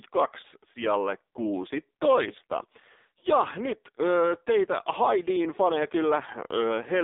32 sijalle 16. Ja nyt ö, teitä Haidin faneja kyllä ö,